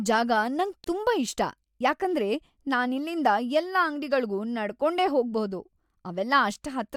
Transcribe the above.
ಜಾಗ ನಂಗ್‌ ತುಂಬಾ ಇಷ್ಟ ಯಾಕಂದ್ರೆ ನಾನಿಲ್ಲಿಂದ ಎಲ್ಲ ಅಂಗ್ಡಿಗಳ್ಗೂ ನಡ್ಕೊಂಡೇ ಹೋಗ್ಬಹುದು, ಅವೆಲ್ಲ ಅಷ್ಟ್‌